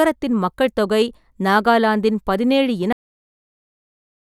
இந்நகரத்தின் மக்கள் தொகை நாகாலாந்தின் பதினேழு